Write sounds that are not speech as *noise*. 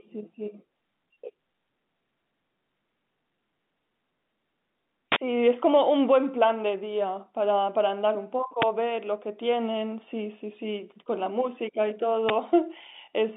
sí, sí. Sí, es como un buen plan de día para, para andar un poco, ver lo que tienen, sí, sí, sí, con la música y todo. *laughs* Es